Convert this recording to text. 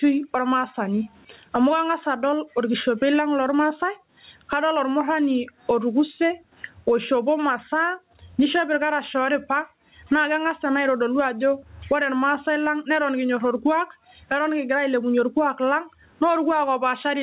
ormasaani. Amu kanga's adol orkishompe lang' loo ormasae nadol ormurani lotukuse oishopo imaasa nishop irkarash oripa na kengas ena aitodolu ajo ore irmasae lang' neton kinyor orkuak eton kigira ailepunye orkuak lang' naa orkuak loopashari